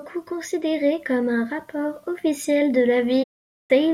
beaucoup considéré comme un rapport officiel de la vie Ceylan.